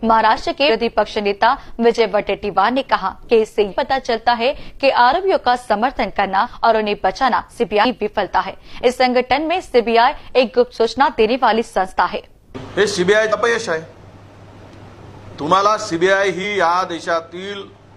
महाराष्ट्र के विरोधी पक्ष नेता विजय वटेटीवार ने कहा कि इससे पता चलता है कि आरोपियों का समर्थन करना और उन्हें बचाना सीबीआई की विफलता है इस संगठन में सीबीआई एक गुप्त सूचना देने वाली संस्था है सीबीआई अपयश है तुम्हारा सीबीआई या देशातील